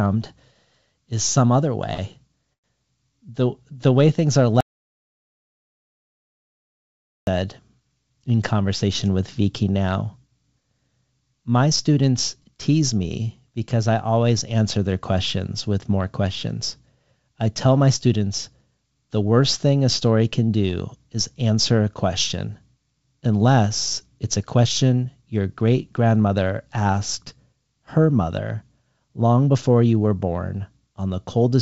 damned, is some other way. The, the way things are left said in conversation with Vi Khi Nao. My students tease me because I always answer their questions with more questions. I tell my students the worst thing a story can do is answer a question, unless it's a question your great grandmother asked her mother long before you were born on the coldest